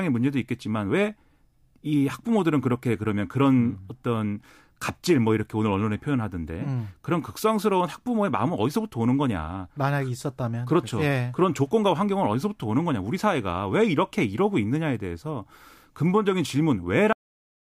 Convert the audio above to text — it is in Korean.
문제도 있겠지만 왜 이 학부모들은 그렇게 그러면 그런 음. 어떤 갑질 뭐 이렇게 오늘 언론에 표현하던데 음. 그런 극성스러운 학부모의 마음은 어디서부터 오는 거냐. 만약 있었다면. 그렇죠. 예. 그런 조건과 환경은 어디서부터 오는 거냐. 우리 사회가 왜 이렇게 이러고 있느냐에 대해서 근본적인 질문, 왜라는